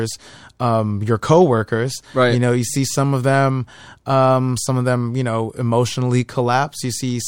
um, your coworkers, right. you know, you see some of them, um, some of them, you know, emotionally collapse. You see